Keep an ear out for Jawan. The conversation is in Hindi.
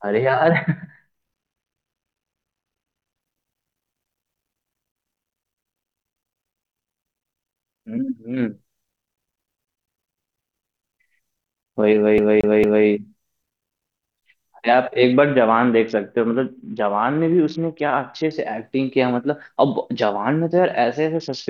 अरे यार हम्म हम्म, वही वही आप एक बार जवान देख सकते हो मतलब जवान में भी उसने क्या अच्छे से एक्टिंग किया मतलब अब जवान में तो यार ऐसे ऐसे सस्पेंस है ना कि